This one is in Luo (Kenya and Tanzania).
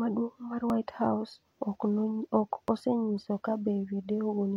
maduong ' mar White House ok osenyiso ka be videogo ne